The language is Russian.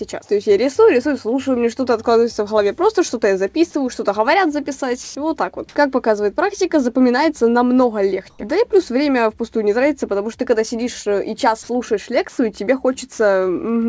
сейчас. То есть я рисую, рисую, слушаю, мне что-то откладывается в голове, просто что-то я записываю, что-то говорят записать, вот так вот. Как показывает практика, запоминается намного легче. Да и плюс время впустую не тратится, потому что ты когда сидишь э, и час слушаешь лекцию, тебе хочется угу,